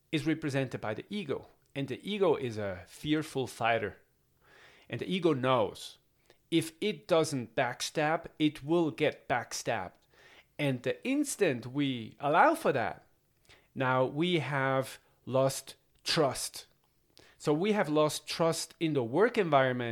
is represented by the ego. And the ego is a fearful fighter. And the ego knows if it doesn't backstab, it will get backstabbed. And the instant we allow for that, now we have lost trust. So we have lost trust in the work environment